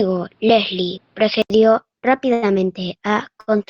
Leslie procedió rápidamente a